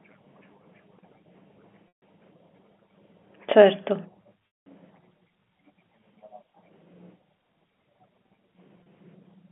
certo.